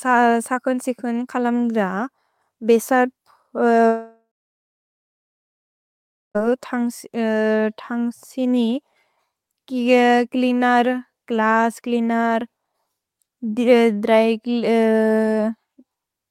सकोन्सिकुन् कलम्ग्र बेसत् थन्ग्सिनि किग cleaner, glass cleaner,